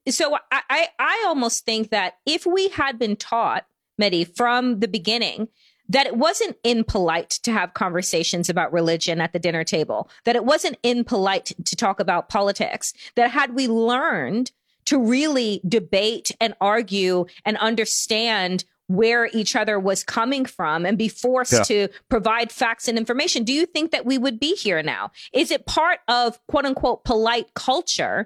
so I, I almost think that if we had been taught, Mehdi, from the beginning that it wasn't impolite to have conversations about religion at the dinner table, that it wasn't impolite to talk about politics, that had we learned to really debate and argue and understand where each other was coming from and be forced yeah. to provide facts and information, do you think that we would be here now? Is it part of quote unquote polite culture